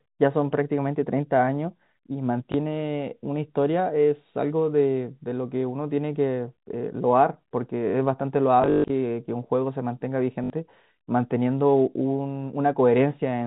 ya son prácticamente 30 años, y mantiene una historia, es algo de, de lo que uno tiene que eh, loar, porque es bastante loable que, que un juego se mantenga vigente, manteniendo un- una coherencia en